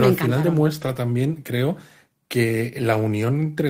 al final demuestra también, creo, que la unión entre